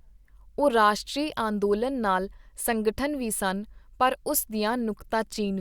ਉਹ ਰਾਸ਼ਟਰੀ ਅੰਦੋਲਨ ਨਾਲ ਸੰਗਠਨ ਵੀ ਸਨ, ਪਰ ਉਸ ਦੀਆਂ ਨੁਕਤਾਚੀਨ